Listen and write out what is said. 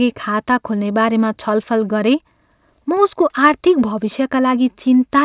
खाता खोल्ने बारेमा छलफल गरेँ, म उसको आर्थिक भविष्यका लागि चिन्ताले